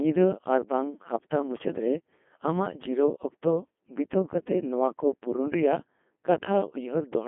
ᱧᱤᱫᱟᱹ ᱟᱨᱵᱟᱝ ᱦᱟᱯᱛᱟ ᱢᱩᱪᱟᱹᱫᱨᱮ ᱟᱢᱟᱜ ᱡᱤᱨᱟᱹᱣ ᱚᱠᱛᱚ ᱵᱤᱛᱟᱹᱣ ᱠᱟᱛᱮ ᱱᱚᱣᱟᱠᱚ ᱯᱩᱨᱩᱱ ᱨᱮᱭᱟᱜ ᱠᱟᱛᱷᱟ ᱩᱦᱭᱟᱹᱨ